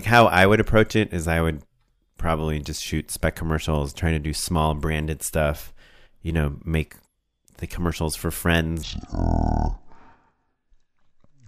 how I would approach it is I would probably just shoot spec commercials, trying to do small branded stuff, you know, make the commercials for friends or